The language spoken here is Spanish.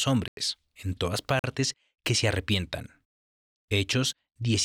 hombres, en todas partes, que se arrepientan. Hechos